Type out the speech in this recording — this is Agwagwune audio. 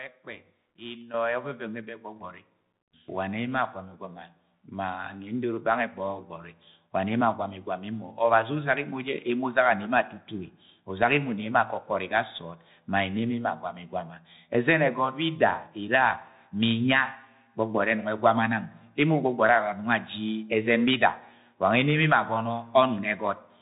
ẹkpẹ, inoi ọvẹvẹn nwẹ bẹ gbọgbọri, wa nẹ emo agwama igwama. Ma nẹ ndoro bẹ gangẹ gbọgbọri wa ne emo ara agwama igwama emo. Obazi wẹ usaga emo, emo usaga ure sẹ emo atuturi, una emo akọkọri ga sọọd ma ẹna emo agwama igwama Ẹzẹnẹ ẹgọt bida era, ma inya gbọgbọri ẹrẹ ẹgwama nang. Emo gbọgbọri are aji ẹzẹn bidi Wangẹ ẹna emo agọnọ ọnua ẹgọt.